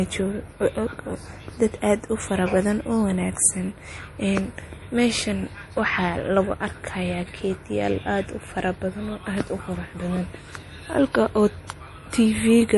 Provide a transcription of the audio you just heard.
jogan dad aad ufarabadhan ona wanagsan, meshan waxa lagu arkaya gedyal aad ufarabadhan oo aad uquraxbadhan, halka oo